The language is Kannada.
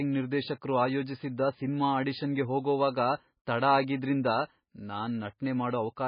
ನಿರ್ದೇಶಕ್ರು ಆಯೋಜಿಸಿದ್ದ ಸಿನ್ಮಾ ಆಡಿಷನ್ಗೆ ಹೋಗೋವಾಗ ತಡ ಆಗಿದ್ದ್ರಿಂದ ನಾನ್ ನಟ್ನೆ ಮಾಡೋ ಅವ್ಕಾಶನ